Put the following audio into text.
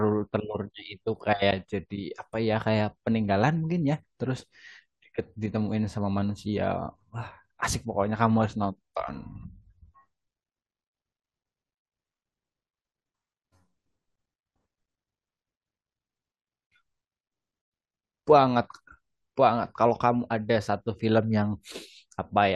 telur-telurnya itu kayak jadi apa ya, kayak peninggalan mungkin ya. Terus ditemuin sama manusia. Wah, asik pokoknya kamu harus nonton banget banget kalau kamu ada satu film yang apa